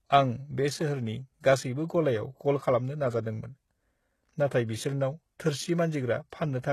आं बे सोहोरनि गासैबो गलायाव कल खालामनो नाजादोंमोन, नाथाय बिसोरनाव थोरसि मानजिग्रा फान्नो